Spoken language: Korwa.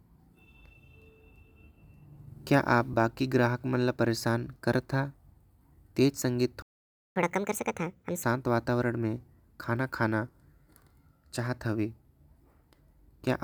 क्या आप बाकि ग्राहक ला परेशान करत हो। का हमन शांत वातावरण में खाना खाना चाहत हवे। का